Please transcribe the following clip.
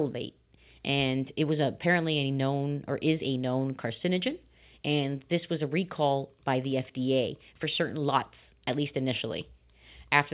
elevate. And it was apparently a known or is a known carcinogen. And this was a recall by the FDA for certain lots, at least initially. After